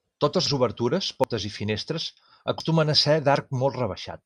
Totes les obertures, portes i finestres, acostumen a ser d'arc molt rebaixat.